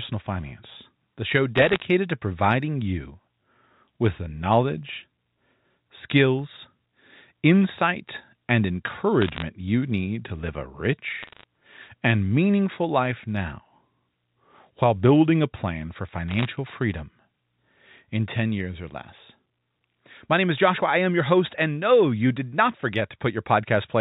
Personal Finance, the show dedicated to providing you with the knowledge, skills, insight, and encouragement you need to live a rich and meaningful life now while building a plan for financial freedom in 10 years or less. My name is Joshua. I am your host. And no, you did not forget to put your podcast player